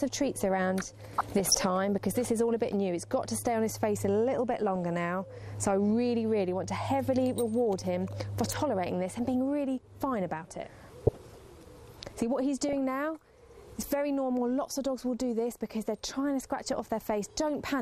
of treats around this time because this is all a bit new. It's got to stay on his face a little bit longer now. So I really, really want to heavily reward him for tolerating this and being really fine about it. See what he's doing now? very normal. Lots of dogs will do this because they're trying to scratch it off their face. Don't